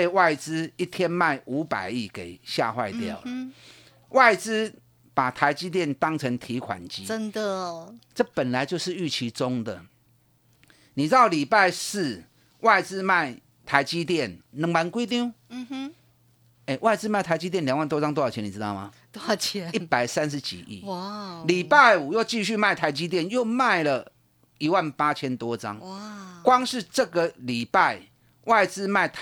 外资一天卖五百亿给吓坏掉了，外资。把台积电当成提款机，真的，这本来就是预期中的。你知道礼拜四外资卖台积电能蛮贵的嗯哼，哎，外资卖台积电两万多张多少钱？你知道吗？多少钱？一百三十几亿。哇！礼拜五又继续卖台积电，又卖了一万八千多张。哇！光是这个礼拜外资卖台